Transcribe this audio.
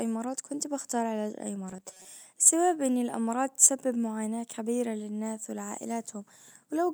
اي مرض كنت بختار علاج اي مرض. بسبب ان الامراض تسبب معاناة كبيرة للناس والعائلات ولو